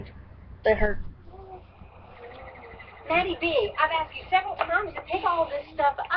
They hurt. Matty B, I've asked you several times to pick all this stuff